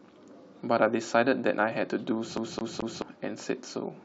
but I decided that I had to do so and said so